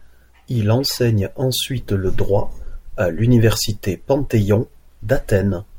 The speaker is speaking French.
Il enseigne ensuite le droit à l'université Panteion d'Athènes.